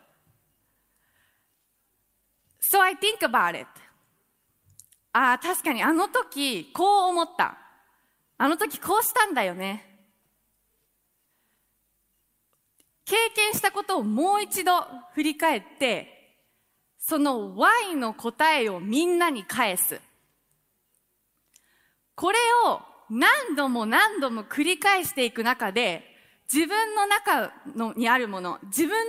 So I think about it. ああ、確かにあの時こう思った。あの時こうしたんだよね。経験したことをもう一度振り返って、その Y の答えをみんなに返す。これを何度も何度も繰り返していく中で、自分の中のにあるもの、自分